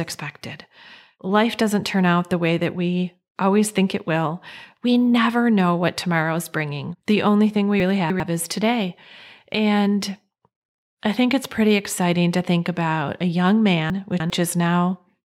expected. Life doesn't turn out the way that we always think it will. We never know what tomorrow is bringing. The only thing we really have is today. And I think it's pretty exciting to think about a young man, which is now